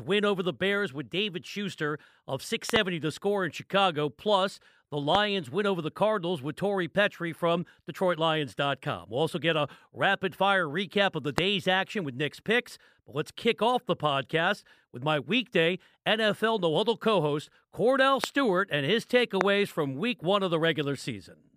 win over the Bears with David Schuster of 670 the Score in Chicago, plus the Lions win over the Cardinals with Tori Petry from DetroitLions.com. We'll also get a rapid fire recap of the day's action with Nick's picks. But let's kick off the podcast with my weekday NFL No Huddle co host, Kordell Stewart, and his takeaways from week one of the regular season.